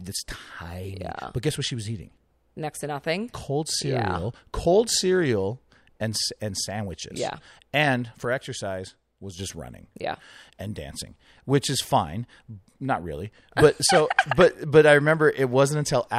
That's tiny. Yeah. But guess what she was eating? Next to nothing. Cold cereal. Yeah. Cold cereal and and sandwiches. Yeah. And for exercise was just running. Yeah. And dancing, which is fine, not really. But so but but I remember it wasn't until